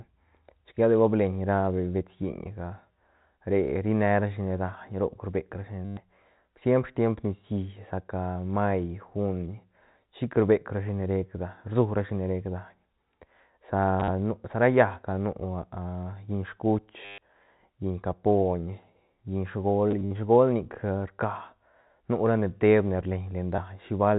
chic lla ba bleiñ ra bets lliñga re rine rashine daiñ roc rbec rashine siempre stiem nicií sa ca may juni chic rbec rashine rec daiñ rsu rashine rec daiñ sa nu sa ra llaäc ga nu lliñ scuch lliñ capoiñ lliñ sgol lliñ sgol nic a rca nu rane teebne relñ len daiñ shi